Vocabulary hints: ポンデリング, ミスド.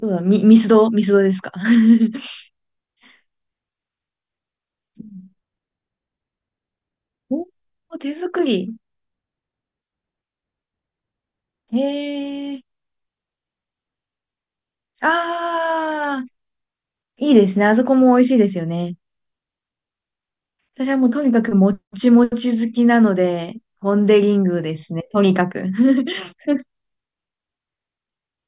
どうだ、み、ミスド、ミスドですか。おお、手作り。へえ。ああ、いいですね。あそこも美味しいですよね。私はもうとにかくもちもち好きなので、ポンデリングですね。とにかく。